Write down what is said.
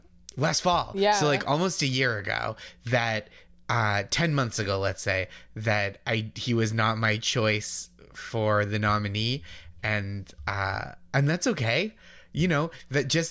last fall. Yeah. So like almost a year ago that uh 10 months ago let's say that I he was not my choice for the nominee and uh and that's okay. You know, that just